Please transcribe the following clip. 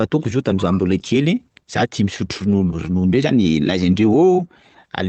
fataoko zio taminy zah mbola kely, zah tia misotro ronono, ronono io lazaindreo oh,